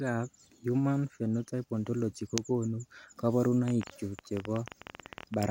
Human Phenotype Ontology kokonu koborunoikchu chebo